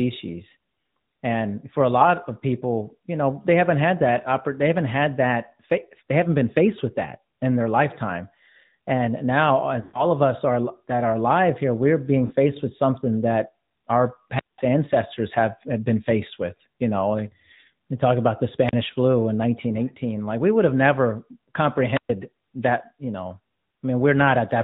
species. And for a lot of people, you know, they haven't had that oper- they haven't had that they haven't been faced with that in their lifetime. And now as all of us are that are alive here, we're being faced with something that our past ancestors have, have been faced with, you know, and talk about the Spanish flu in 1918. Like we would have never comprehended that, you know. I mean, we're not at that